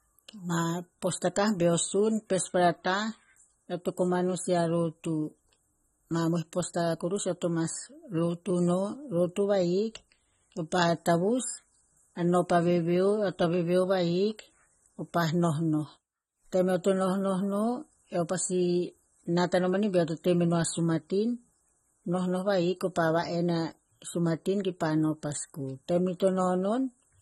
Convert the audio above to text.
Ama postaka beo sun pespa tah eo to koman si a lotu, mamoi postaka kurus eo to mas lotu no. Lotu vahik, keo pa tavus a noh pa veveo, veveo vahik keo pa nohnoh. Tem eo to nohnoh no, eo pasi nat no amani ba eo to teh meno a sumatin. Nohnoh vahik keo pa va enn a sumatin kipa no pa skul. Tem ito nonon,